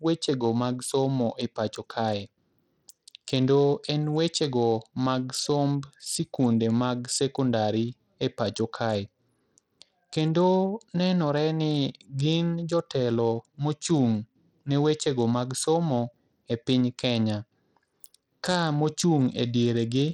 wechego mag somo epacho kae, kendo en wechego mag somb sikunde mag sekondari e pacho kae. kendo nenore ni gin jotelo mochung' ne wechego mag somo e piny Kenya ,ka mochung' e dier gi